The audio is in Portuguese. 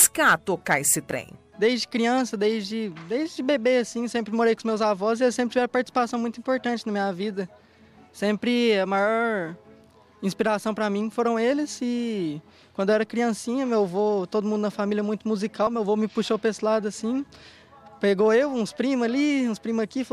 arriscar tocar esse trem. Desde criança, desde, desde bebê, assim, sempre morei com meus avós e eles sempre tiveram participação muito importante na minha vida. Sempre a maior inspiração para mim foram eles e quando eu era criancinha, meu avô, todo mundo na família é muito musical, meu avô me puxou para esse lado assim. Pegou eu, uns primos ali, uns primos aqui,